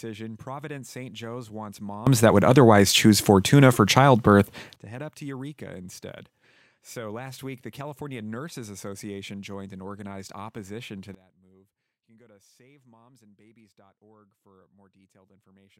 decision, Providence St. Joe's wants moms that would otherwise choose Fortuna for childbirth to head up to Eureka instead. So last week, the California Nurses Association joined an organized opposition to that move. You can go to savemomsandbabies.org for more detailed information.